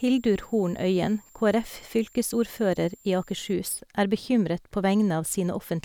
Hildur Horn Øien, KrF-fylkesordfører i Akershus, er bekymret på vegne av sine offentlige